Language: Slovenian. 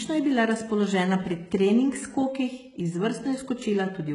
je bila razpoložena pri trening skokih, izvrstno je skočila tudi